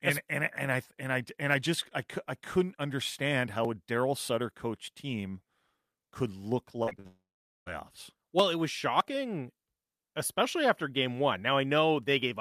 And, and and I and I and I just I, I couldn't understand how a Daryl Sutter coach team could look like playoffs. Well, it was shocking, especially after game one. Now I know they gave